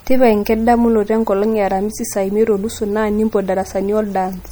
tipika enkidamunoto enkolong e aramisi saa imiet o nusu na nimpot darasani oldance